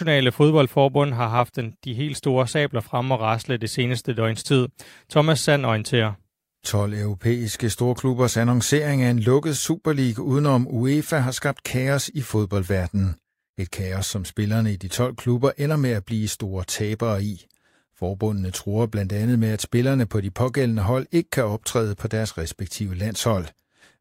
Nationale fodboldforbund har haft en, de helt store sabler frem og rasle det seneste døgns tid. Thomas Sand orienterer. 12 europæiske storklubbers annoncering af en lukket Superliga udenom UEFA har skabt kaos i fodboldverdenen. Et kaos, som spillerne i de 12 klubber ender med at blive store tabere i. Forbundene tror blandt andet med, at spillerne på de pågældende hold ikke kan optræde på deres respektive landshold.